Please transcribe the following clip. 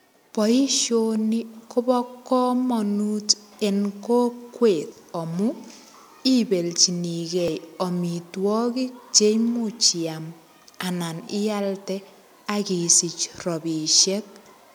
Boisionikobo kamanut eng kokwet amu ibelchinige amitwogikche imuch iam ana ialde ak isich rapisiek.